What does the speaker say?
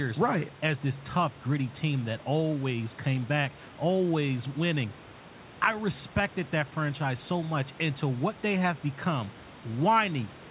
right. as this tough, gritty team that always came back, always winning. I respected that franchise so much into what they have become whiny,